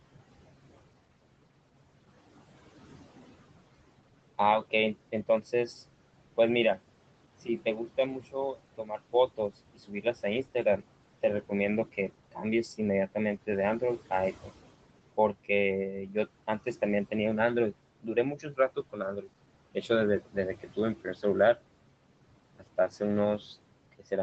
Ah, ok. Entonces, pues mira, si te gusta mucho tomar fotos y subirlas a Instagram, te recomiendo que cambies inmediatamente de Android a iPhone, porque yo antes también tenía un Android. Duré muchos ratos con Android. De hecho, desde, desde que tuve mi primer celular hasta hace unos, ¿qué serán?